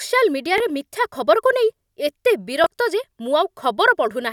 Social ମିଡିଆରେ ମିଥ୍ୟା ଖବରକୁ ନେଇ ଏତେ ବିରକ୍ତ ଯେ ମୁଁ ଆଉ ଖବର ପଢ଼ୁନାହିଁ।